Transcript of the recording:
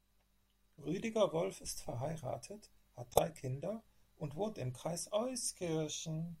Rüdiger Wolf ist verheiratet, hat drei Kinder und wohnt im Kreis Euskirchen.